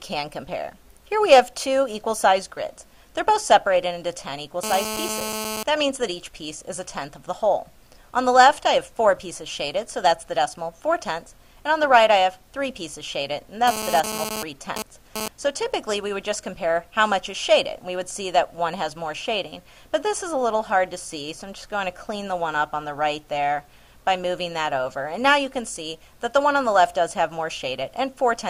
can compare. Here we have two equal size grids. They're both separated into 10 equal sized pieces. That means that each piece is a tenth of the whole. On the left, I have four pieces shaded, so that's the decimal 4 tenths. And on the right, I have three pieces shaded, and that's the decimal 3 tenths. So typically we would just compare how much is shaded. We would see that one has more shading, but this is a little hard to see, so I'm just going to clean the one up on the right there by moving that over. And now you can see that the one on the left does have more shaded, and 4 tenths